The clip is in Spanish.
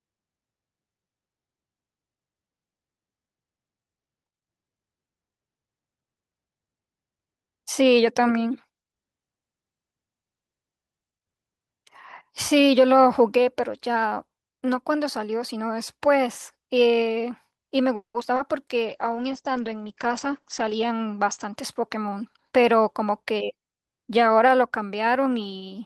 Sí, yo también. Sí, yo lo jugué, pero ya no cuando salió, sino después. Eh, y me gustaba porque aún estando en mi casa salían bastantes Pokémon, pero como que ya ahora lo cambiaron y